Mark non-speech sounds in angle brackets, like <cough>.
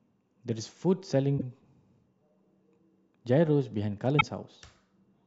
there is a food selling Gyros behind Cullen's house <noise>